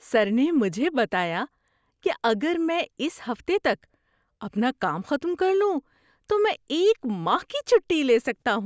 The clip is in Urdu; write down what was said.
سر نے مجھے بتایا کہ اگر میں اس ہفتے تک اپنا کام ختم کر لوں تو میں ایک ماہ کی چھٹی لے سکتا